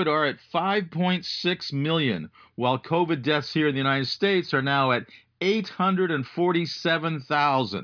are at 5.6 million, while COVID deaths here in the United States are now at 847,000,